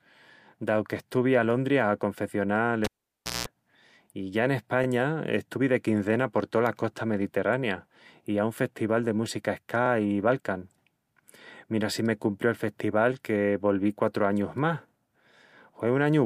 dau que estuvi a Londri a confecional i ya en España estuvi de quinzena por tola costa mediterrania i a un festival de música ska i balkan. Mira si me cumprió el festival que volví quatru añus más... Hue un añu